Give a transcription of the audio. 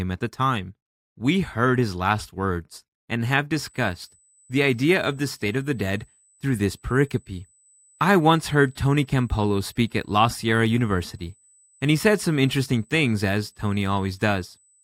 him at the time. We heard his last words and have discussed the idea of the state of the dead through this pericope. I once heard Tony Campolo speak at La Sierra University, and he said some interesting things, as Tony always does.